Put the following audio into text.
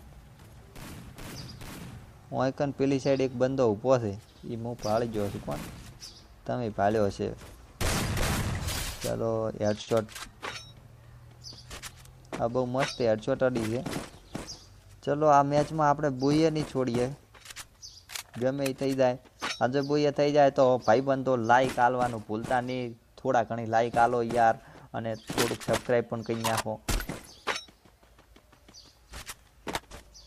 હું કન પેલી સાઈડ એક બંદો ઊભો છે એ હું ભાળી ગયો છું પણ તમે ભાલ્યો છે ચાલો હેડશોટ આ બહુ મસ્ત હેડશોટ અડી છે ચલો આ મેચમાં આપણે બોઈએ નહીં છોડીએ ગમે એ થઈ જાય આજે બોઈએ થઈ જાય તો ભાઈબંધો લાઈક આલવાનું ભૂલતા નહીં થોડા ઘણી લાઈક આલો યાર અને થોડુંક સબસ્ક્રાઈબ પણ કહી નાખો